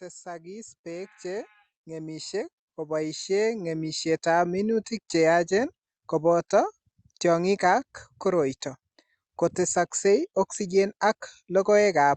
kotesagis peek che ng'emisyei, koboisyee ng'emisyetap minutik che yachen, kobooto tyong'ik ak koroito, kotesaksei O2 ak logoegap